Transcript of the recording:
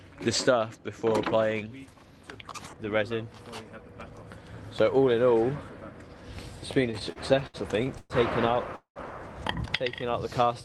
the stuff before applying the resin. So all in all, it's been a success I think, taking out taking out the